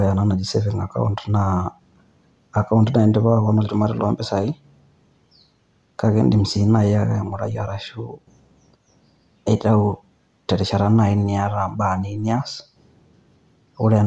naa eji savings account naa account naindipa kuna iljumari loo pesaai, kaake indiim sii naai aingurai arashu aitau terishatta naai niata imbaa nias. Ore